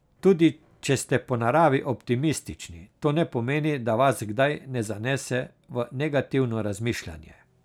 Tudi če ste po naravi optimistični, to ne pomeni, da vas kdaj ne zanese v negativno razmišljanje.